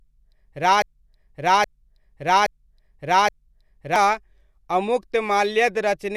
राजा कविता 'अमुक्तमाल्यद' रचने